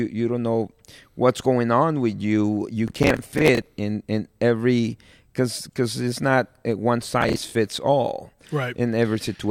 you don't know what's going on with you. You can't fit in in every because because it's not one size fits all right in every